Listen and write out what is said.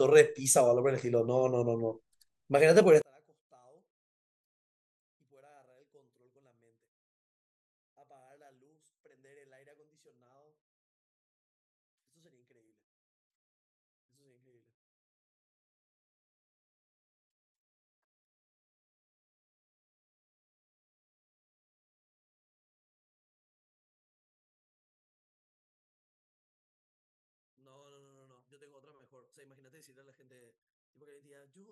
torre de Pisa o algo por el estilo. No, no, no, no. Imagínate poder estar acostado y poder agarrar el control con la mente. Apagar la luz, prender el aire acondicionado. Eso sería increíble. Eso sería increíble. No, no, no, no, no. Yo tengo otra mejor. O sea, imagínate decirle a la gente, tipo que le diga, yo